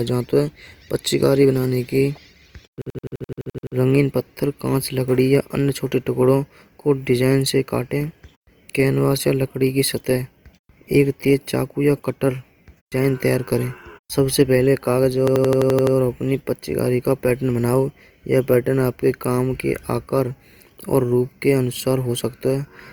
जाता है। बच्छिकारी बनाने की रंगीन पत्थर कांच लकड़ीया अन्य छोटे टुकड़ों को डिज़ाइन से काटे कैनवास से लकड़ी की सतह एक तेज चाकू या कटार जैन तैयार करें। सबसे पहले कागज़ और अपने बच्चे का पैटर्न बनाओ। यह पैटर्न आपके काम के आकार और रुख के अनुसार हो सकता है।